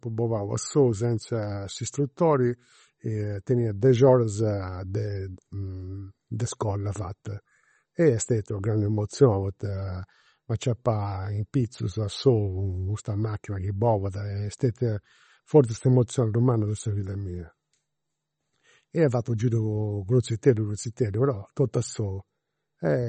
apu bolau a solu senza s'istrutori, tenia dexi oras de de iscola fata. Est stetia una grandu emozioni poita m'aciapà in pitzus, a solu, custa machina chi bolat. Est stetia forzis s'emozioni prus manna de sa vida mia. Ia fatu u' giru cruziteddu cruziteddu, però totu a solu.